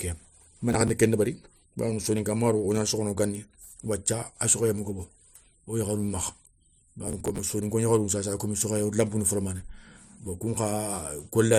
kéya. Mané khandi ken débéri bawoni soninka maro wogna sokhono gani wathia a sokhoyé ma gabo, wo yakharou makha bawoni komi soninka yakharosassa ay comme sokhoyé i da lanpoundi foné, bon kounkha golé